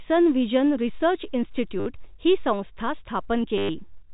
Dyson vision research institute ही संस्था स्थापन केली.